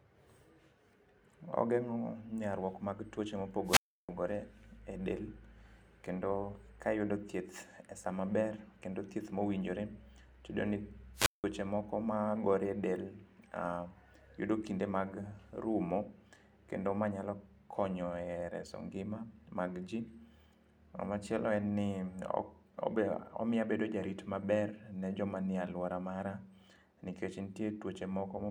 Ogengo nyaruok mag tuoche mopogore opogore e del kendo ka ayudo thieth e saa maber kendo thieth mowinjore tiyudo ni tuoche moko magore e del yudo kinde mag rumo kendo ma nyalo konyo e reso ngima mag jii. Machielo en ni omiyo abedo jarit maber ne joma nie aluora mara nikech nitie tuoche moko